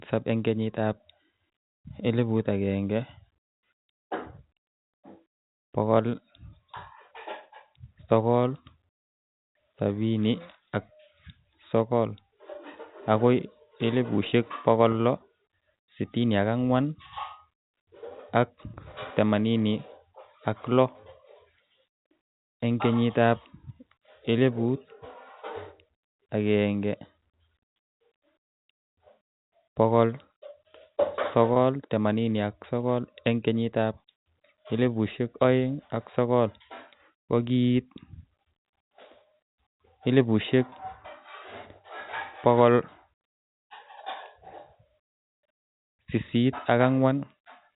eng kenyit ab 1979 agoi 664,086 eng kenyit ab 1989. eng kenyit ab 2009 kokiit 804,289.